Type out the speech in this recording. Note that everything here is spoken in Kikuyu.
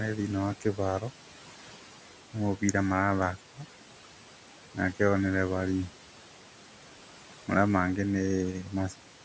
me thĩinĩ wa kĩharo nĩ mũbira marathaka, nake ũyũ nĩ refarii maria mangĩ nĩ